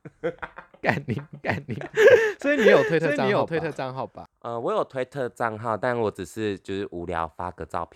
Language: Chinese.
干你！所以你有推特账号吧？呃，我有推特账号，但我只是就是无聊发个照